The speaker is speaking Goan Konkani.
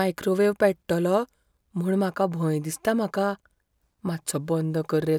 मायक्रोवेव पेट्टलो म्हूण म्हाका भंय दिसता म्हाका. मात्सो बंद कर रे